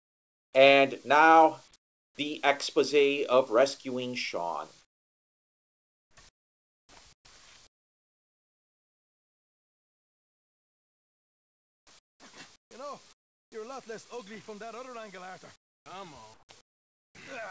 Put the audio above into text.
And now the expose of rescuing Sean. You know, you're a lot less ugly from that other angle, Arthur. Come on.